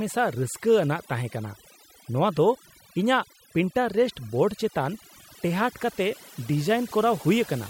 ᱢᱮᱥᱟ ᱨᱟᱹᱥᱠᱟᱹᱼ ᱟᱱᱟᱜ ᱛᱟᱦᱮᱸ ᱠᱟᱱᱟ ᱼ ᱱᱚᱶᱟ ᱫᱚ ᱤᱧᱟᱹᱜ ᱯᱤᱱᱴᱟᱨᱮᱥᱴ ᱵᱳᱨᱰ ᱪᱮᱛᱟᱱ ᱴᱮᱦᱟᱴ ᱠᱟᱛᱮ ᱰᱤᱡᱟᱭᱤᱱ ᱠᱚᱨᱟᱣ ᱦᱩᱭ ᱟᱠᱟᱱᱟ !"᱾